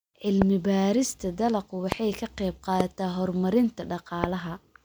Cilmi-baarista dalaggu waxay ka qaybqaadataa horumarinta dhaqaalaha.